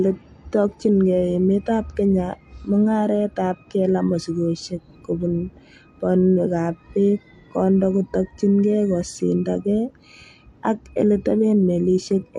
tokyin gee emetab Kenya mung'aretab kela mosigisiek kobun bonwegab beek, Kondo kotokyingei kosindange ak eleteben melisiek